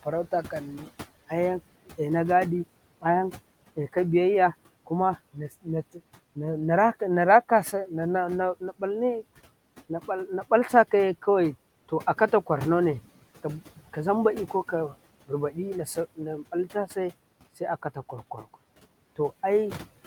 afarauta kanni ayan ena gadi ayan eka biyayya kuma naraka na ƃalne naƃal sakaye kawai to akata ƙwarnane kazaim baiyi koka birbadi naƃaltase seakata ƙwar ƙwar to ai